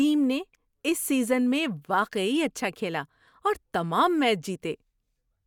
Team نے اس season میں واقعی اچھا کھیلا اور تمام میچ جیتے۔